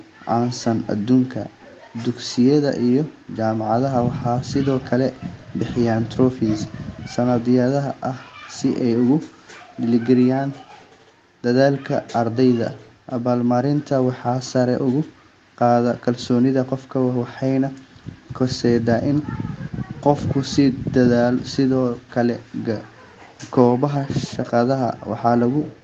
caansan adduunka. Dugsiyada iyo jaamacadaha waxay sidoo kale bixiyaan trophies sanadlaha ah si ay u dhiirrigeliyaan dadaalka ardayda. Abaalmarintan waxay sare u qaaddaa kalsoonida qofka waxayna horseeddaa in qofku sii dadaalo. Sidoo kale, goobaha shaqada waxaa lagu